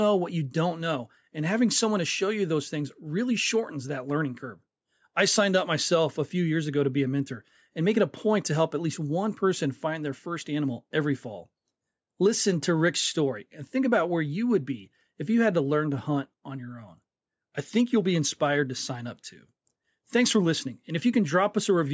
know what you don't know, and having someone to show you those things really shortens that learning curve. I signed up myself a few years ago to be a mentor and make it a point to help at least one person find their first animal every fall. Listen to Rick's story and think about where you would be if you had to learn to hunt on your own. I think you'll be inspired to sign up too. Thanks for listening. And if you can drop us a